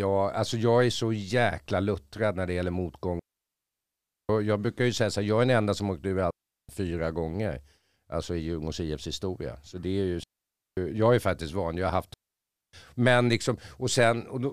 jag, alltså jag är så jäkla luttrad när det gäller motgångar Jag, jag brukar ju säga så här, jag är den enda som åkt ur fyra gånger. Alltså i Djurgårdens IFs historia. Så, det är ju, så ju, jag är faktiskt van, jag har haft Men liksom, och sen, och då,